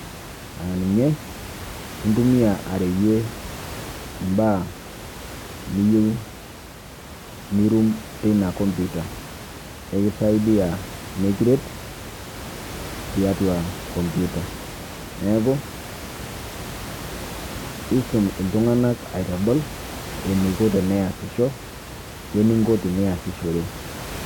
aa ninye intumia arewue mbaa niyeu nirum teina komputa, kekisaidia nekiret tiatua komputa. Neeku isum iltung'anak aitodol eniko teniasisho we eninko teniasishore.